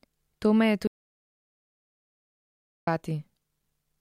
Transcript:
To me je raziskovati.